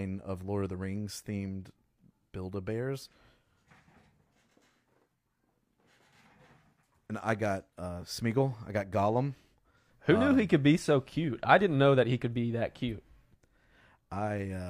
of Lord of the Rings themed Build a Bears. And I got uh, Smeagol. I got Gollum. Who knew um, he could be so cute? I didn't know that he could be that cute. I uh,